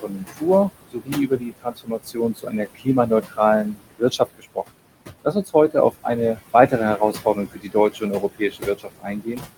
Konjunktur sowie über die Transformation zu einer klimaneutralen Wirtschaft gesprochen. Lass uns heute auf eine weitere Herausforderung für die deutsche und europäische Wirtschaft eingehen,